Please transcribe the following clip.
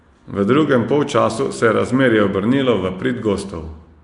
V drugem polčasu se je razmerje obrnilo v prid gostov.